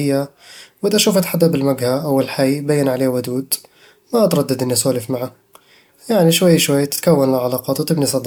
وإذا شفت حدا بالمقهى أو الحي يبين عليه ودود، ما أتردد اني أسولف معه يعني شوي شوي تتكون العلاقات وتبني